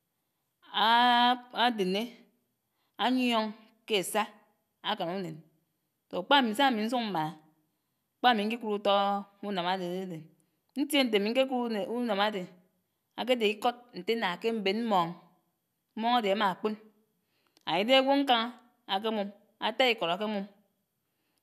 ádénné, áyioñ ké ásá ákán unén, so ákp'ámi s'ámi ñsuk mmáná ákp'ámi íkí kud utó unám ádé ádédé. Ñtié ñtémi ñkékud unám ádé ákédé íkód ñténáá ké mbén mmoñ, mmoñ ádé ámákpon and ídégé ágwo ñkáñá ákémum, átáá íkód ákémum